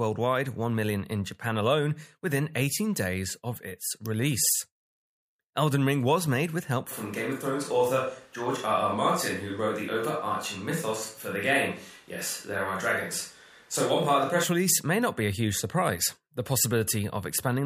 worldwide, 1 million in Japan alone, within 18 days of its release. Elden Ring was made with help from Game of Thrones author George R. R. Martin, who wrote the overarching mythos for the game. Yes, there are dragons. So, one part of the press release may not be a huge surprise the possibility of expanding